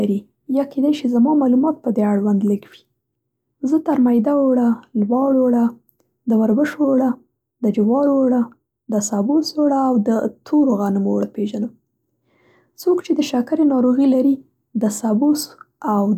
لري یا کېدای شي زما معلومات په دې اړوند لږ وي. زه ترمیده اوړه، لواړ اوړه، د وربشو اوړه، د جوارو اوړه، د سبوس اوړه او د تورو غنمو اوړه پېژنم. څوک چې د شکرې ناروغي لري د سبوس او